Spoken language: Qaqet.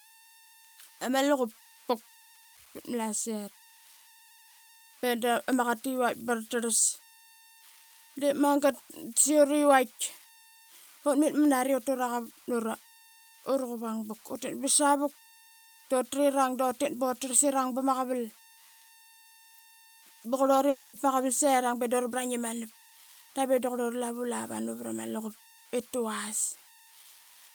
Pat ma Malasaet be dama qaqat ta vait ba rataelas. De magat disai ura qivrait, utmit mnari uturaqavap nura quvang vuk. Utit ba savak dutritang dutit ba ratarlas irang pama qaval, ba qurlut bama qaval. Sirang daira brlaing imanap dave da qurlura lava lava nu vrama luqup. I tavas